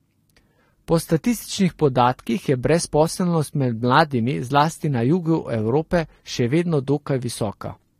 Po statističnih podatkih je brezposelnost med mladimi, zlasti na jugu Evrope, še vedno dokaj visoka.